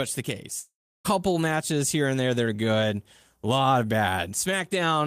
much the case couple matches here and there that are good, a lot of bad. SmackDown,